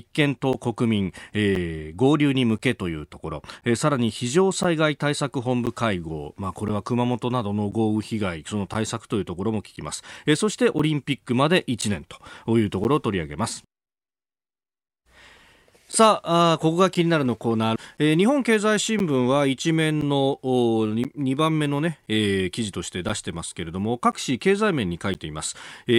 憲と国民、えー、合流に向けというところ、えー、さらに非常災害対策本部会合、まあ、これは熊本などの豪雨被害その対策というところも聞きます、えー、そしてオリンピックまで1年というところを取り上げますさあここが気になるのコーナー、えー、日本経済新聞は一面の 2, 番目のね、えー、記事として出してますけれども、各紙経済面に書いています。え